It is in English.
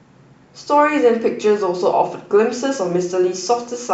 stories and pictures also offered glimpses of Mister Lee's softer side